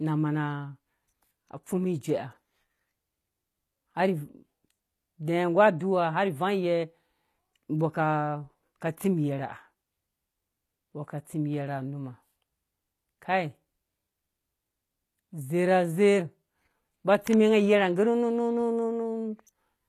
na mana fumi ijuɛ ha har de nggu aduwa har ivang yɛ mbɔ ka ka tsim iyɛrɛ ha mbɔ tsim nga iyɛrɛ ha